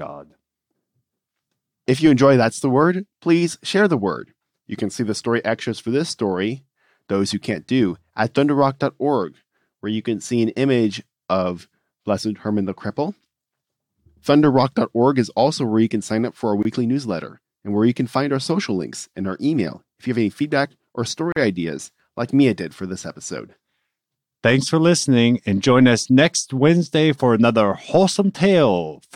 God. If you enjoy That's the Word, please share the word. You can see the story extras for this story, Those Who Can't Do, at thunderrock.org, where you can see an image of Blessed Herman the Cripple. Thunderrock.org is also where you can sign up for our weekly newsletter and where you can find our social links and our email if you have any feedback or story ideas like Mia did for this episode. Thanks for listening and join us next Wednesday for another wholesome tale